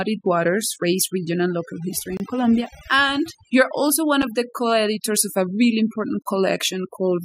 Muddied Waters, Race, Region, and Local History in Colombia. And you're also one of the co editors of a really important collection called